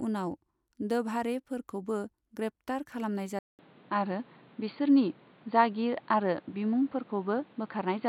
उनाव, द'भाड़ेफोरखौबो ग्रेप्तार खालामनाय जादों, आरो बिसोरनि जागिर आरो बिमुंफोरखौबो बोखारनाय